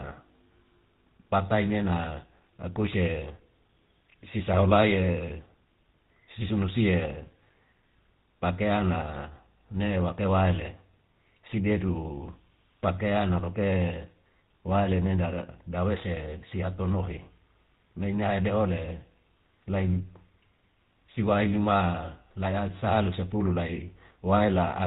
patai nena akuise sisa hau lai sisu nusie pakeana ne wake waele si dedu pakean no loke wae le nena dawese si hatunu nohi mei na hede ole lai siwai luma laya sahalu sepulu lai wae la an